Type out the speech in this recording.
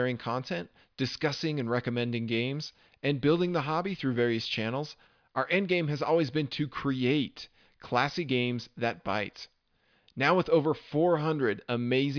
content, discussing and recommending games, and building the hobby through various channels, our end game has always been to create classy games that bite. Now, with over 400 amazing